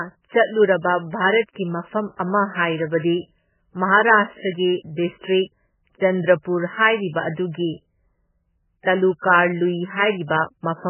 ꯆꯠꯂꯨꯔꯕ ꯚꯥꯔꯠꯀꯤ ꯃꯐꯝ ꯑꯃ ꯍꯥꯏꯔꯕꯗꯤ ꯃꯍꯥꯔꯥꯁꯇ꯭ꯔꯒꯤ ꯗꯤꯁꯇ꯭ꯔꯤꯛ ꯆꯟꯗ꯭ꯔꯄꯨꯔ ꯍꯥꯏꯔꯤꯕ ꯑꯗꯨꯒꯤ ꯇꯥꯂꯨꯀꯥꯔ ꯂꯨꯏ ꯍꯥꯏꯔꯤꯕ ꯃꯐꯝ